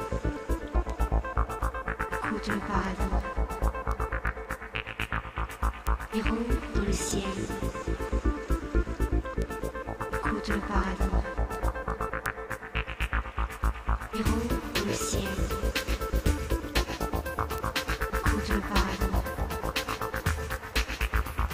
route du paradis héros dans le ciel.